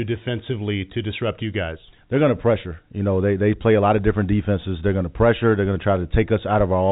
defensively to disrupt you guys? They're going to pressure. You know, they, they play a lot of different defenses. They're going to pressure. They're going to try to take us out of our